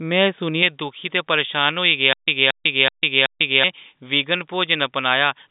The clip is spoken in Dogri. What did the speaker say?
में एह्‌ सुनियै दुखी ते परेशान होई गेआ वीगन भोजन अपनाया